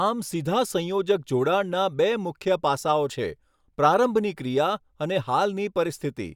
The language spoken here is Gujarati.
આમ, સીધા સંયોજક જોડાણના બે મુખ્ય પાસાઓ છે, પ્રારંભની ક્રિયા અને હાલની પરિસ્થિતિ.